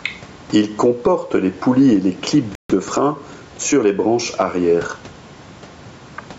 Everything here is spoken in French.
Ils comportent les poulies et les clips de freins sur les branches arrières.